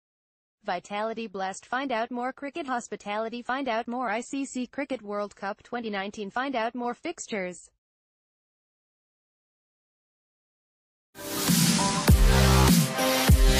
Vitality Blast Find out more Cricket Hospitality Find out more ICC Cricket World Cup 2019 Find out more fixtures